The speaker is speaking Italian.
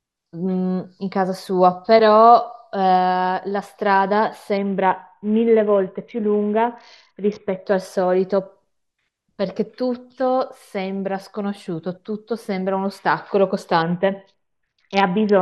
mh, in casa sua, però, eh, la strada sembra mille volte più lunga rispetto al solito perché tutto sembra sconosciuto, tutto sembra un ostacolo costante e ha bisogno